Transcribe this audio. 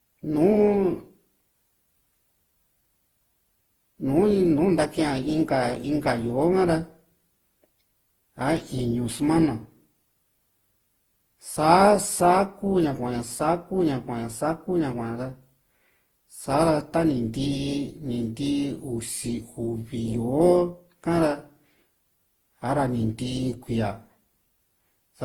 nùù nu ni ntakii a inka inka yó´o ha´ra sa iñu sumana sa´a sa kuu ña kua´ña sa kuu ña kua´ña ra sa´ra tani ntii nti usi uvi yó´o ka´ra sa´ra ni ntii kuía